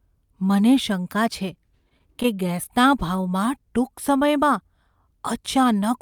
મને શંકા છે કે ગેસના ભાવમાં ટૂંક સમયમાં અચાનક